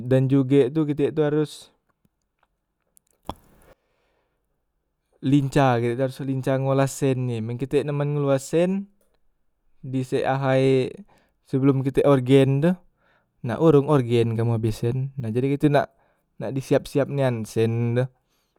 dan juge kite tu haros lincah kite tu haros lincah ngola sen e, men kite neman ngelua sen di sek ahai sebelom kite orgen tu, na orong orgen kamu abes sen nah jadi kite tu nak di siap- siap nian sen tu